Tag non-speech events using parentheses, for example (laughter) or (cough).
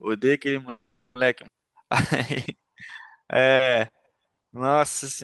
odeio aquele moleque, (laughs) é, nossa